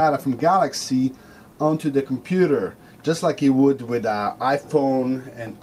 from Galaxy onto the computer just like you would with uh, iPhone and